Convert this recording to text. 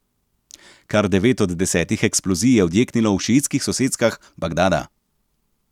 Kar devet od desetih eksplozij je odjeknilo v šiitskih soseskah Bagdada.